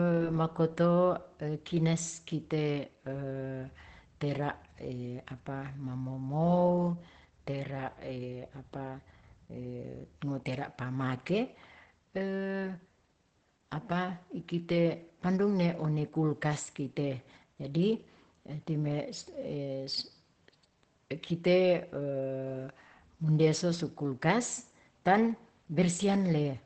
makoto kines kite tera' mangongow tera' tera' pamake ikite pandunge onge kulkas kite, jadi kite ondesu su kulkas ton bersian le,